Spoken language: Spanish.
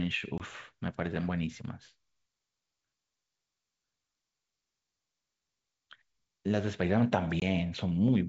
Uf, me parecen buenísimas. Las de Spider-Man también son muy